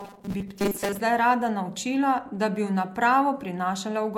bi ptice zdaj rada naučila, da bi v napravo prinašale